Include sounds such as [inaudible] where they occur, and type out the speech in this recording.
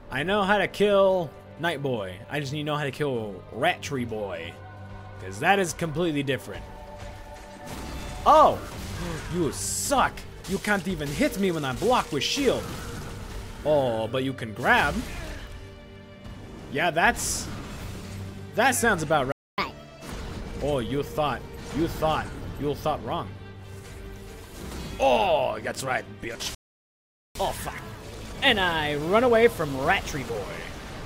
I know how to kill Knight Boy. I just need to know how to kill Rat Tree Boy. Because that is completely different. Oh! [gasps] You suck! You can't even hit me when I block with shield. Oh, but you can grab. Yeah, that's... That sounds about right. Oh, you thought. You thought. You thought wrong. Oh, that's right, bitch. Oh, fuck. And I run away from Tree Boy.